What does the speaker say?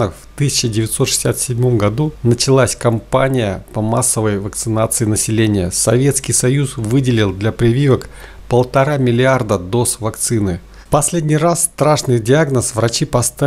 в 1967 году началась кампания по массовой вакцинации населения. Советский Союз выделил для прививок полтора миллиарда доз вакцины. Последний раз страшный диагноз врачи поставили